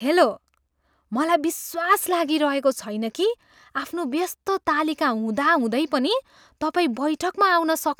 Hello! मलाई विश्वास लागिरहेको छैन कि आफ्नो व्यस्त तालिका हुँदाहुँदै पनि तपाईँ बैठकमा आउन